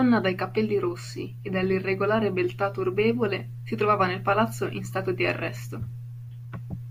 donna dai capelli rossi e dall'irregolare beltà turbevole si trovava nel palazzo in stato di arresto.